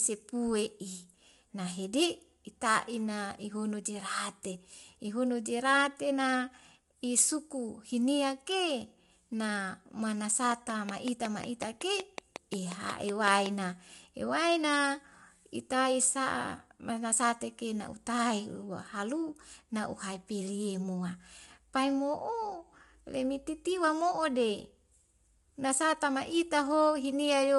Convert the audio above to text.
sepue i nahi di' ita'ina ihun nujerate ihun nujeratena isuku hiniak ke na manasata ma'ita na'ita ke eha ewaena hewaena itai sa'a masasate kena utai lua halu na'uhai pi li mua pai mo'o lemititiwa mo'ode nasata ma'ita ho hinia yo